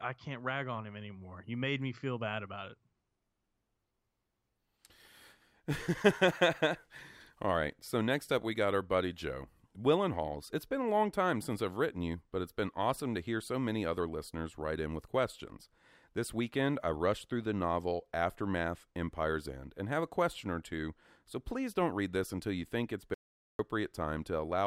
I can't rag on him anymore. You made me feel bad about it. All right. So next up, we got our buddy Joe. Willenhalls. it's been a long time since I've written you, but it's been awesome to hear so many other listeners write in with questions. This weekend, I rushed through the novel Aftermath Empire's End and have a question or two, so please don't read this until you think it's been appropriate time to allow